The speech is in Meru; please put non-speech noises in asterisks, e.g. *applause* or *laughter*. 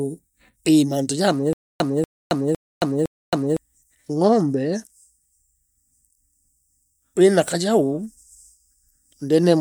ii maantu jaamega *hesitation* ngombe *hesitation* iina kajau ndeene e